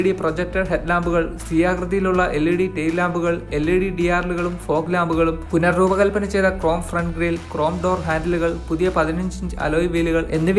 D projected ഹെഡ്ലാമ്പുകൾ സ്ത്രീയാകൃതിയിലുള്ള L E D tail ലാമ്പുകൾ എൽ ഇ ഡി ഡി ആറുകളും ഫോഗ് ലാമ്പുകളും പുനർരൂപകൽപ്പന ചെയ്ത chrome front grille chrome door ഹാൻഡിലുകൾ പുതിയ പതിനഞ്ച് ഇഞ്ച് അലോയ് വീലുകൾ